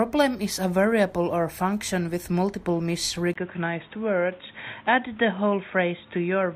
problem is a variable or function with multiple misrecognized words, add the whole phrase to your